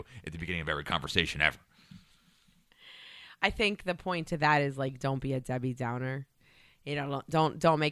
at the beginning of every conversation ever. I think the point to that is like, don't be a Debbie Downer. You know, don't don't make